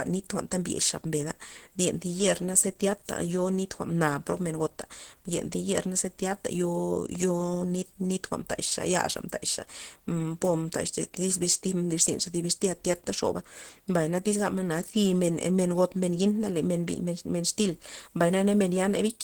jwa'n nit jwa'n nxex zab mbeda dyen thi yer nazeb tyata yo nit na prob men gota dyenthi yer na tya ze yo- yo nit- nit jwa'n ndaxa yaxa ndaxa por tyz mda iz bixtila iz mbli zynxa thi bixtya tyata zyoba mbay tyz gabmen thib men men got men yit na le men bi men xtyl mbay men ya na